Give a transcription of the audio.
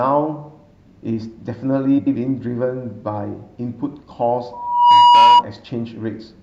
now is definitely being driven by input cost and foreign exchange rates